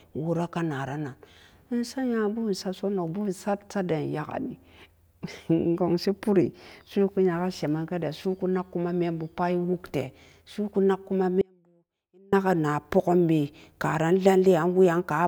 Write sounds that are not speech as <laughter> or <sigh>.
wora ka na ran nan e sa nya boo e sat soo nong boo e sat, sat den ya'a ke ni <noise> gonsi puri su'u ku nyara semen ka dat su'u ku nak mee bu pat e wok tee su'u ku nak mee kee na pokum be ka ran nan lee an wee mi'an a